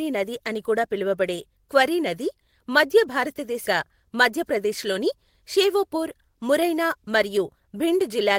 నది అని కూడా పిలువబడే క్వరీ నది, మధ్య భారతదేశం మధ్యప్రదేశ్లోని షెఓపూర్, మురైనా మరియు భిండ్ జిల్లాల